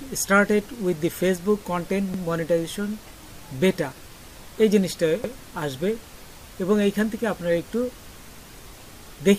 started with the Facebook content monetization beta এই জিনিসটা আসবে এবং এইখান থেকে আপনারা একটু দেখে